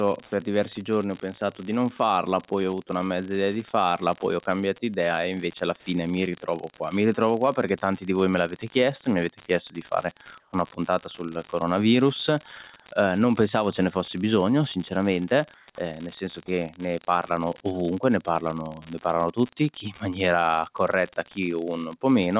Per diversi giorni ho pensato di non farla, poi ho avuto una mezza idea di farla, poi ho cambiato idea e invece alla fine mi ritrovo qua. Mi ritrovo qua perché tanti di voi me l'avete chiesto, mi avete chiesto di fare una puntata sul coronavirus. Eh, non pensavo ce ne fosse bisogno, sinceramente, eh, nel senso che ne parlano ovunque, ne parlano, ne parlano tutti, chi in maniera corretta, chi un po' meno,